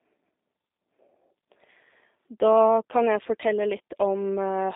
Da kan jeg fortelle litt om